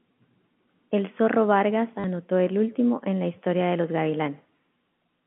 El "Zorro" Vargas anotó el último en la historia de los "Gavilanes".